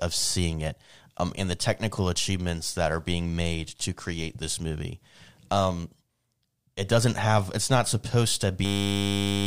of seeing it um, and the technical achievements that are being made to create this movie. Um, it doesn't have, it's not supposed to be